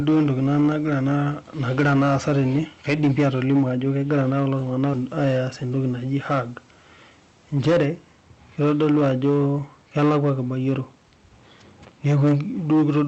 entoki nagira aasa tene naa kegira as entoki naji hag, echere kitodolu ajo kelakwa ebayioro, neeku ijo kitodolu